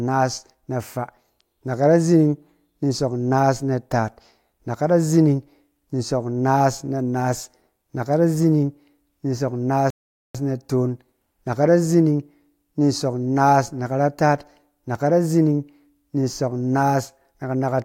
nnaas na faa, anakat azining ni nsɔk nnaas na taat, anakat azining ni nsɔk nnaas na naas, anakat azining ni nsɔk nnaas na toon, anakat azining ni nsɔk nnaas na karataat, anakat azining ni nsɔk nnaas na kanakataat,